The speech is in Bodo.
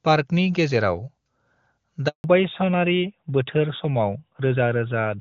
पार्कनि गेजेराव, दावबायसनारि बोथोर समाव रोजा रोजा